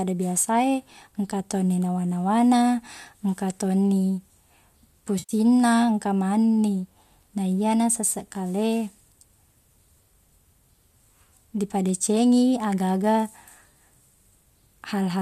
biasa e, engka to ni nawa-nawana, engka to ni pusingna, engka manengni. Naiyana sesseq kale, dipadecengi aga-aga hal-hal